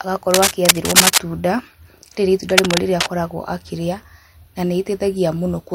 agakorwo agĩathĩrwo matunda, rĩrĩ nĩ itunda rĩmwe rĩrĩa akoragwo akĩrĩa, na nĩ rĩteithagia mũno